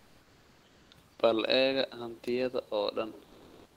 Bal eega hantidayda oo dhan